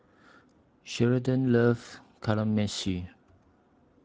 Sheridan loves